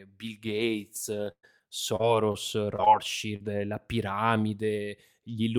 Bill Gates, Soros, Rothschild, la piramide, gli